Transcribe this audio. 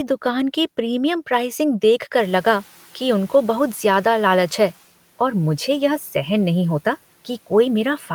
दुकान की premium pricing देखकर लगा कि उनको बहुत ज्यादा लालच है और मुझे यह सहन नहीं होता कि कोई मेरा